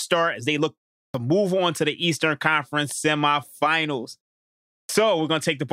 start as they look to move on to the Eastern Conference semifinals. So we're going to take the